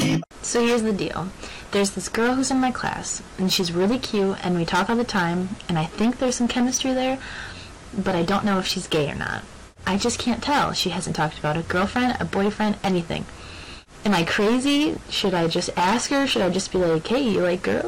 So here's the deal. There's this girl who's in my class, and she's really cute, and we talk all the time, and I think there's some chemistry there, but I don't know if she's gay or not. I just can't tell. She hasn't talked about a girlfriend, a boyfriend, anything am I crazy? Should I just ask her? Should I just be like, hey, you like girls?